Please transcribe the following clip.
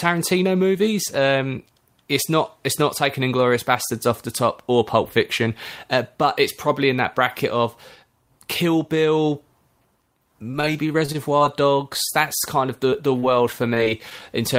Tarantino movies. Um, it's not it's not taking Inglourious Basterds off the top or Pulp Fiction, uh, but it's probably in that bracket of Kill Bill, maybe Reservoir Dogs. That's kind of the the world for me in